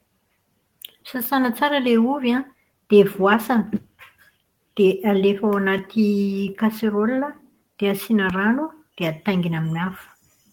Sasana tsara ilay ovy an, dia voasana. Dia alefa ao anaty kaserolina dia asiana rano dia ataingina amin'ny afo.